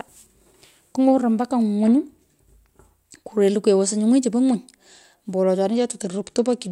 kung’oroi mbaka ngwiny kurelu, kewosu nyungwi chu po nywing ombo wolo choni. Che totiny rotuba